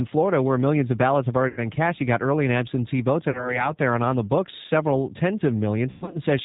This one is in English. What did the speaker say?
Florida, where millions of ballots have already been cast, you got early and absentee votes that out there and on the books, several tens of millions. Clinton says